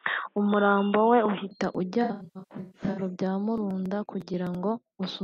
umurambo we uhita ujyanwa ku bitaro bya Murunda kugira ngo